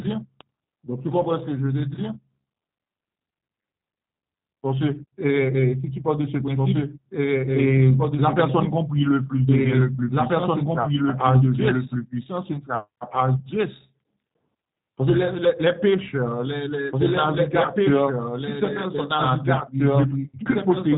Donc, tu comprends ce que je veux te dire? Parce que euh, euh, si tu pars de ce principe, et la personne compris le plus devient le plus puissant, ce ne sera pas juste. Parce que les, les- les pêcheurs, les, les- les navigateurs, toutes ces